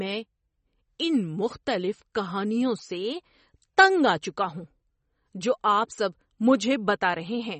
میں ان مختلف کہانیوں سے تنگ آ چکا ہوں جو آپ سب مجھے بتا رہے ہیں۔